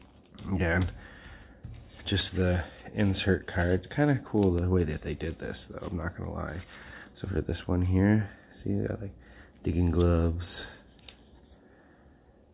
Again, just the insert card. Kind of cool the way that they did this, though. I'm not going to lie. So for this one here, see, I like digging gloves.